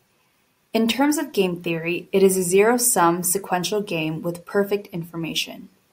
In terms of game theory, it is a zero-sum, sequential game with perfect information.